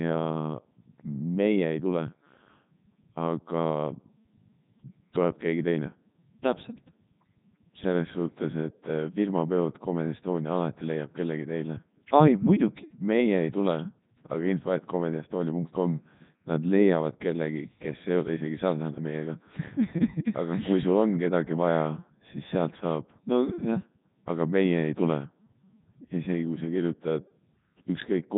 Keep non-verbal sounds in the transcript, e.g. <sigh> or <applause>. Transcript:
ja meie ei tule, aga tuleb keegi teine. täpselt. selles suhtes, et eh, firmapeod Comedy Estonia alati leiab kellegi teile. ai, muidugi. meie ei tule, aga info et comedyestonia.com, nad leiavad kellegi, kes ei ole isegi sarnane meiega. <laughs> aga kui sul on kedagi vaja, siis sealt saab. nojah. aga meie ei tule. isegi kui sa kirjutad ükskõik